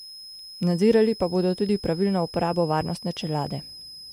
Nadzirali pa bodo tudi pravilno uporabo varnostne čelade.